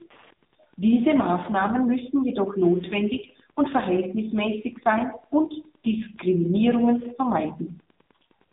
Diese Maßnahmen müssen jedoch notwendig und verhältnismäßig sein und Diskriminierungen vermeiden.